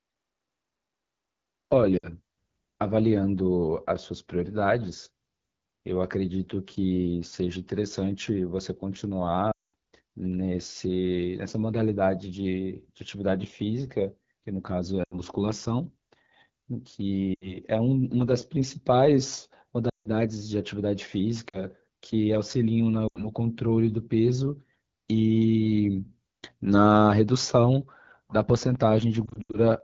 Olha, avaliando as suas prioridades, eu acredito que seja interessante você continuar nesse, nessa modalidade de, de atividade física, que no caso é musculação, que é um- uma das principais modalidades de atividade física que auxiliam no, no controle do peso e na redução da porcentagem de gordura